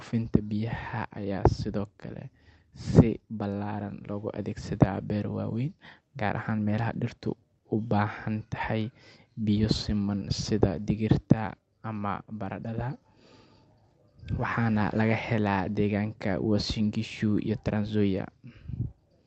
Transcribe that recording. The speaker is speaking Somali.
buufinta biyaha ayaa sidoo kale si ballaaran loogu adeegsadaa beero waaweyn, gaar ahaan meelaha dhirtu u baahan tahay biyo siman sida digirta ama baradhada, waxaana laga helaa deegaanka Uasin Gishu iyo Trans-Nzoia.